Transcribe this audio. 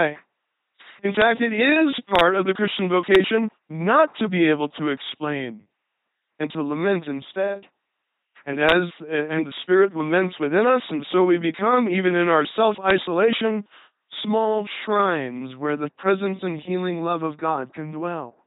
in fact, it is part of the Christian vocation not to be able to explain and to lament instead. And as uh, and the spirit laments within us and so we become even in our self-isolation small shrines where the presence and healing love of God can dwell.